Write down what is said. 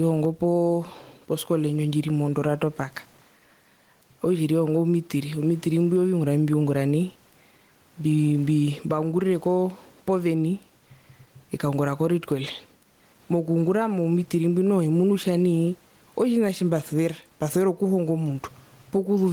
erihongo poo poskole indji ndjiri mo dorado park okutja erihongo oumitiri oumitiri mbwi oviungura mbimbiungura nai mbii mbi mbaungurire ko po wennie ekaungura ko rietquelle mokungura moumitiri mbwi noho emunu kutja nai otjina tjimbasuvera mbasuvera okuhonga omundu poo kuzuvisa